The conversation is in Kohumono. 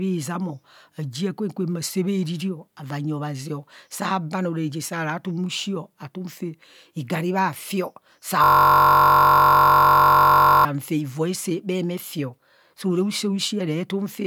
bhizam ọ ajung kwen kwen maa saa bha riri avaa nyi obhazio, saa baa noo, ora reje saa tum bhushi atan fe igari fafi sao atan fe ivu asaa bhemefio. Soa ra bhu siashi re ton ta